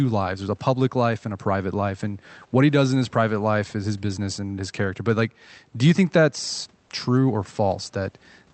lives. There's a public life and a private life, and what he does in his private life is his business and his character. But like, do you think that's true or false that